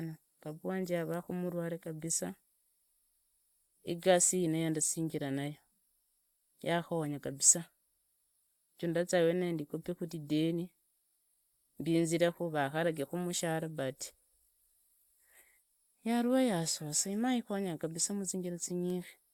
baba wanje yarakhuu murwarwe sana, igasi iyi yee ndasinyira nayo yakhonga kabisa juu ndaza iweneyo ndikhopekhu rideni, mbinzirekhu rakharangekhu mushahara but yarua yasasa, imaaikhenya khunzira zinyishi,